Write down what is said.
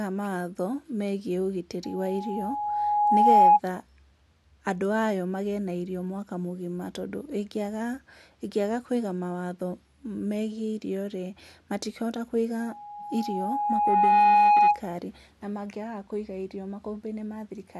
mawatho megiĩ ũgitĩri wa irio, nĩgetha andũ a yo magĩe na irio mwaka mũgima. Tondũ ĩngĩaga ĩngĩaga kũiga mawatho megiĩ irio rĩ, matikũhota kũiga irio makũmbĩ-inĩ ma thirikari. Na mangĩaga kũiga irio makũmbĩ-inĩ ma thirikari